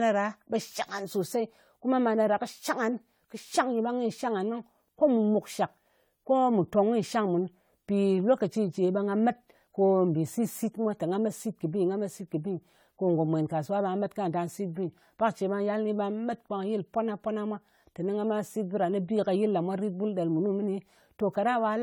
ɗa ɓe shang ngan sosai. Kuma mana ɗa kɨ shang ngan, kɨ shang nyɨ ɓang, ko mù mùk shak, ko mù tong ko nyɨ shang munɨ. Mpì lokaci ce ɓe nga met ko mbì sit-sit mwa, te nga me sit kɨ bɨ nyɨ, nga me sit kɨ bɨ nyɨ. Ko ngò mwèn kasuwa ɓe nga met ka nda sit bi. Pak ce ɓa yal mɨni ɓe nga met kwang yɨl pwana pwana mwa teni nga ma sit bɨ ɗa, ni bi ka yɨl ɗa mwa rit ɓul ɗel mùnu mɨni. To, ka ɗa wa la